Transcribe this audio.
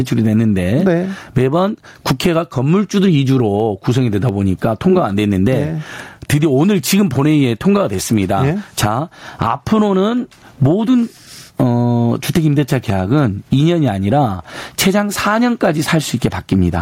제출이 됐는데 네. 매번 국회가 건물주들 위주로 구성이 되다 보니까 통과가 안 됐는데 네. 드디어 오늘 지금 본회의에 통과가 됐습니다. 네. 자 앞으로는 모든 어, 주택임대차 계약은 2년이 아니라 최장 4년까지 살 수 있게 바뀝니다.